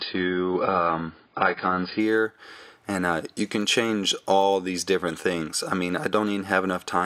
into um, icons here and uh, you can change all these different things. I mean, I don't even have enough time